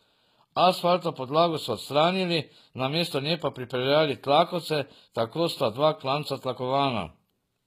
Asfaltno podlago so odstranili, namesto nje pa pripeljali tlakovce, tako sta dva klanca tlakovana.